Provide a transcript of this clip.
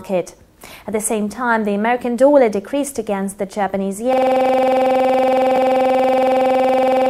market. At the same time, the American dollar decreased against the Japanese yen